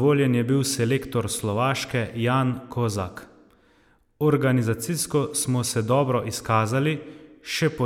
zadovoljen je bil selektor Slovaške Jan Kozak: 'Organizacijsko smo se dobro izkazali, še